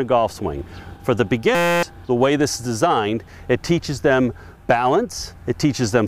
a golf swing. For the beginners, the way this is designed, it teaches them balance, it teaches them